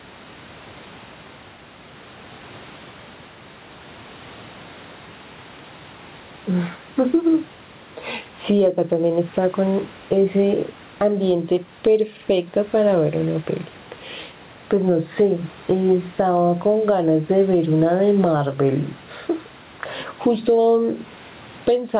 Sí, acá también está con ese ambiente perfecto para ver una peli. Pues no sé, estaba con ganas de ver una de Marvel. Justo pensando